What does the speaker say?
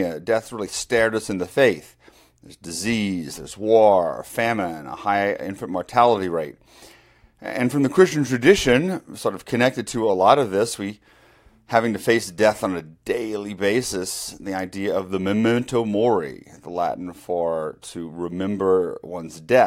death really stared us in the face. There's disease, there's war, famine, a high infant mortality rate. And from the Christian tradition, sort of connected to a lot of this, we having to face death on a daily basis, the idea of the memento mori, the Latin for to remember one's death,